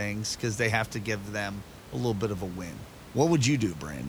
things because they have to give them a little bit of a win. What would you do, Brando?